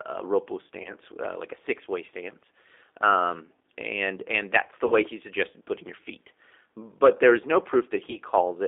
a Ropu stance, uh, like a six way stance. Um, and and that's the way he suggested putting your feet but there is no proof that he calls